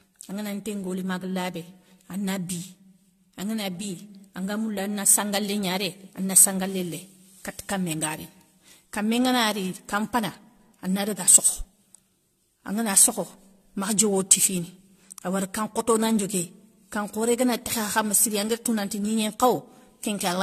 angana nté ngoli maga labé. ana bi angana bi anga moulana sangalé gnaréy ana sangalé léy, kati kamé nga rini. Kamé ngana ri, kam mpana, ana daga sokho, angana sokho, makh diowo tifini awar kan nkhoto na ndioguéyi, kan nkhoré gana tékha kam siriangari tou nanti gnigné nkhawo, kénké alay